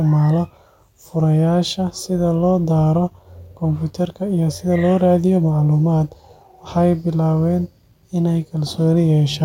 isticmaalo furayaasha, sida loo daaro kombiyuutarka, iyo sida loo raadiyo macluumaad, waxay bilaabeen in ay kalsooni yeeshaan.